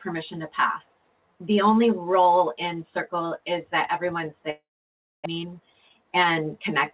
permission to pass. The only role in Circle is that everyone's there listening and connected.